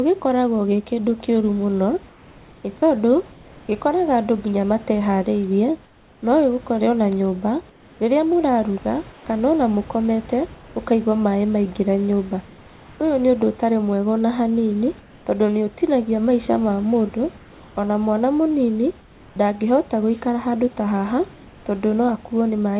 gĩkoragwo gĩ kĩndũ kĩũru mũno, nĩ tondũ, gĩkoraga andũ nginya mateharĩirie, nogĩgũkore ona nyũmba, rĩrĩa mũraruga, kana ona mũkomete, mũkaigua maaĩ maingĩra nyũmba. Ũyũ nĩ ũndũ ũtarĩ mwega ona hanini, tondũ nĩũtinagia maisha ma mũndũ, ona mwana mũnini, ndangĩhota gũikara handũ ta haha, tondũ noakuo nĩ maaĩ